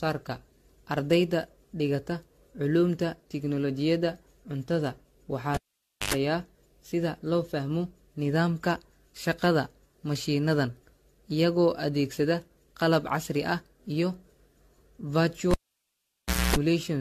saarka. Ardayda dhigata culuumta tignoolajiyada cuntada waxaa barayaa sida loo fahmo nidaamka shaqada mashiinnadan, iyagoo adeegsada qalab casri ah iyo virtual simulations